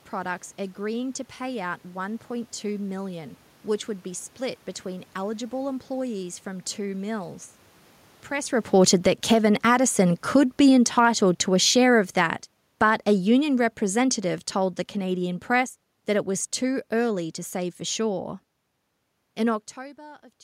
Products agreeing to pay out 1.2 million, which would be split between eligible employees from two mills. press reported that Kevin Addison could be entitled to a share of that, but a union representative told the Canadian press that it was too early to say for sure. In October of